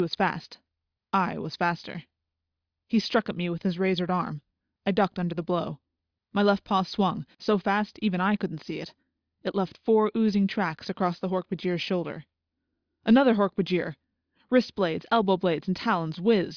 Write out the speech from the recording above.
was fast. I was faster. He struck at me with his razored arm. I ducked under the blow. My left paw swung, so fast even I couldn't see it. It left four oozing tracks across the Hork-Bajir's shoulder. Another Hork-Bajir! Wrist blades, elbow blades, and talons whizzed.